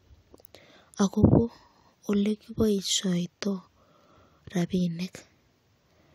akobo olekiboisioto rabinik,